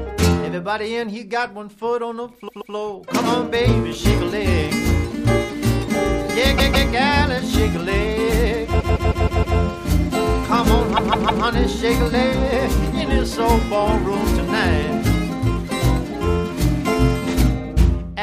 Everybody in here got one foot on the floor. Come on, baby, shake a leg. Yeah, gal, let's shake a leg. Come on, honey, shake a leg in this old ballroom tonight.